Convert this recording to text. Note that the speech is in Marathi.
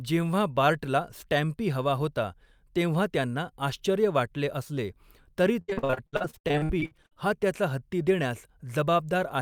जेव्हा बार्टला स्टॅम्पी हवा होता, तेव्हा त्यांना आश्चर्य वाटले असले, तरी ते बार्टला स्टॅम्पी हा त्याचा हत्ती देण्यास जबाबदार